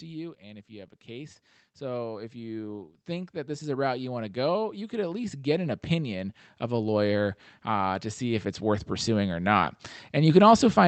to you and if you have a case. So if you think that this is a route you want to go, you could at least get an opinion of a lawyer uh, to see if it's worth pursuing or not. And you can also find